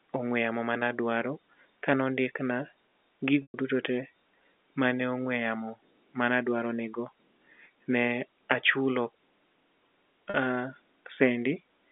ong'we yamo mane adwaro ka ne ondikna gigo duto te mane ong'we yamo mane adwaro nigo, ne achulo um sendi